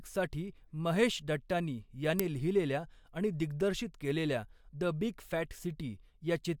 नेटफ्लिक्ससाठी महेश डट्टानी याने लिहिलेल्या आणि दिग्दर्शित केलेल्या 'द बिग फॅट सिटी' या चित्र